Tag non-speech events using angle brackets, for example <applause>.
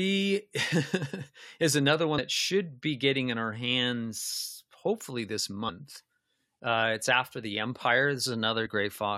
three <laughs> is another one that should be getting in our hands hopefully this month. Uh, it's after the Empire. This is another Gray